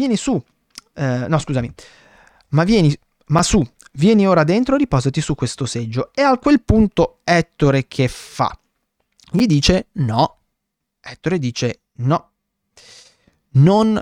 vieni su, eh, no scusami, ma vieni, ma su, vieni ora dentro, riposati su questo seggio. E a quel punto Ettore che fa? Gli dice, no, Ettore dice no, non